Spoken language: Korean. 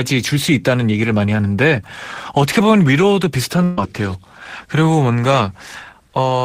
줄 수 있다는 얘기를 많이 하는데 어떻게 보면 위로도 비슷한 것 같아요. 그리고 뭔가 어